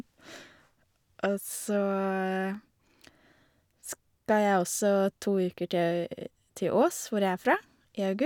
Og så skal jeg også to uker til til Ås, hvor jeg er fra, i